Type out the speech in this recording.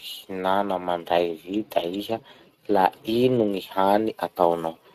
fihinana mandray vita iha, la ino ty hany ataonao?